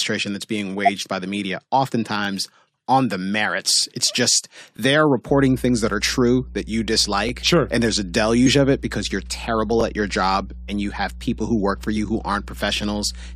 administration that's being waged by the media, oftentimes on the merits. It's just they're reporting things that are true that you dislike. Sure. And there's a deluge of it because you're terrible at your job and you have people who work for you who aren't professionals and